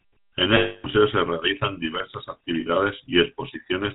En museo se realizan diversas actividades y exposiciones